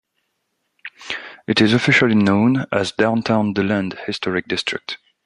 It is officially known as Downtown DeLand Historic District.